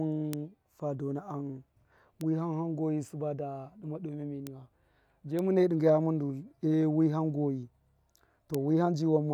kamin ha dona am wiham goyi sṫba da dṫma doo miya miyeni wa de mune dṫnga mun du ewuham goyi to wiham ji wan